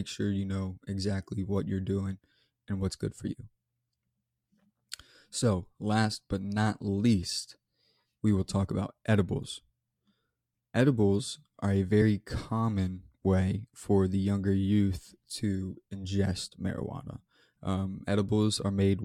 sure you know exactly what you're doing and what's good for you. So, last but not least, we will talk about edibles. Edibles are a very common way for the younger youth to ingest marijuana. Um, edibles are made